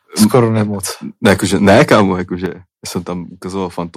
Skoro nemoc. Ne, jakože, ne, kámo, jakože já jsem tam ukazoval